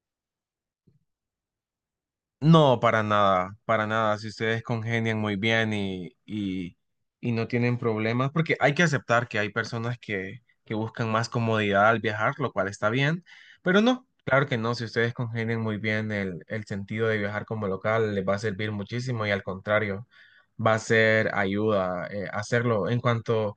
No, para nada, para nada. Si ustedes congenian muy bien y, y, y no tienen problemas, porque hay que aceptar que hay personas que, que buscan más comodidad al viajar, lo cual está bien, pero no, claro que no. Si ustedes congenian muy bien el, el sentido de viajar como local, les va a servir muchísimo y al contrario, va a ser ayuda eh, hacerlo. En cuanto